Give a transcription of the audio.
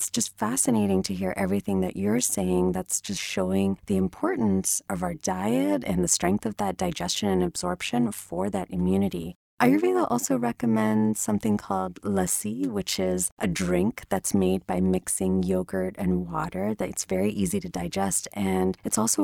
It's just fascinating to hear everything that you're saying that's just showing the importance of our diet and the strength of that digestion and absorption for that immunity. Ayurveda also recommends something called lassi, which is a drink that's made by mixing yogurt and water that's very easy to digest. And it's also